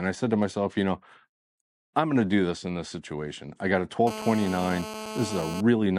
And I said to myself, you know, I'm going to do this in this situation. I got a 1229. This is a really